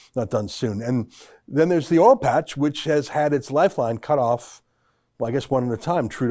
not done soon. And then there's the oil patch, which has had its lifeline cut off, well, I guess one at a time. Trudeau